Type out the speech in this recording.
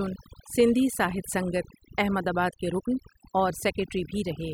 Sindhi Sahit Sangat Ahmedabad کے رکن اور سیکریٹری بھی رہے ۔